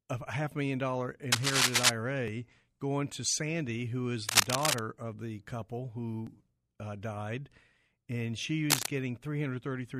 of a half million dollar inherited IRA going to Sandy, who is the daughter of the couple who uh, died, and she was getting three hundred thirty three